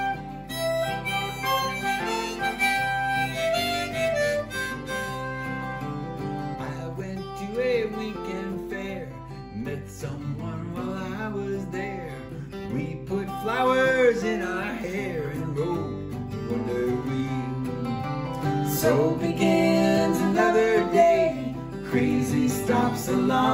Saturday weekend fair. Met someone while I was there. We put flowers in our hair and rode Wonder Wheel. So begins another day. Crazy stops along